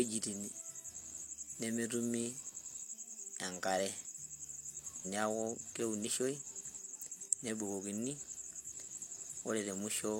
otowuejitin nemetumi enkare teniaku keunishoi nebukokini ore temusho